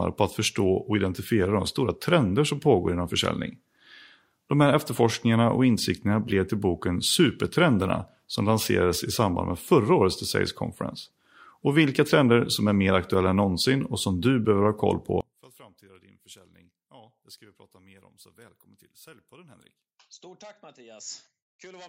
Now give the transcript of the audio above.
på att förstå och identifiera de stora trender som pågår inom försäljning. De här efterforskningarna och insikterna blev till boken Supertrenderna som lanserades i samband med förra årets The Sales Conference. Och vilka trender som är mer aktuella än någonsin och som du behöver ha koll på för att framtida din försäljning, ja, det ska vi prata mer om. Så välkommen till Säljpodden Henrik! Stort tack Mattias! Kul att vara